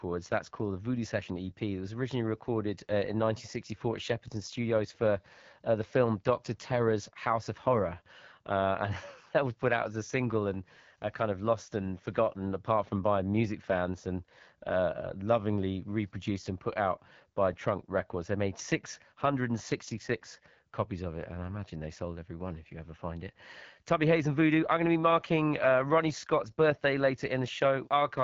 Records. That's called the Voodoo Session EP. It was originally recorded uh, in 1964 at Shepperton Studios for uh, the film Dr. Terror's House of Horror. Uh, and that was put out as a single and kind of lost and forgotten, apart from by music fans, and uh, uh, lovingly reproduced and put out by Trunk Records. They made 666 copies of it, and I imagine they sold every one if you ever find it. Tubby Hayes and Voodoo. I'm going to be marking uh, Ronnie Scott's birthday later in the show. Archive